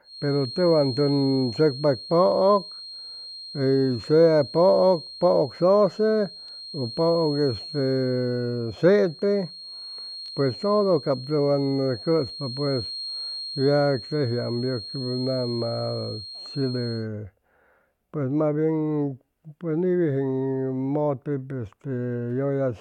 pero tʉwan tʉn chʉcpa pʉʉk hʉy se pʉʉk sʉse u pʉʉk este e sete pues todo cap tʉwan cʉspa pues ya tejiam nama chile mas bien niwijeŋ mʉte este yʉlla